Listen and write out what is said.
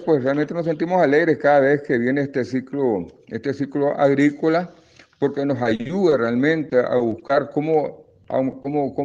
pues realmente nos sentimos alegres cada vez que viene este ciclo, este ciclo agrícola, porque nos ayuda realmente a buscar cómo, cómo,